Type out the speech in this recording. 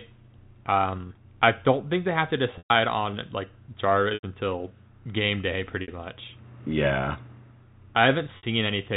Um, I don't think they have to decide on like Jarvis until game day, pretty much. Yeah, I haven't seen anything